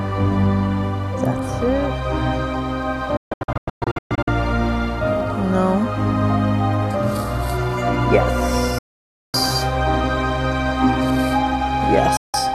Yes. Yes.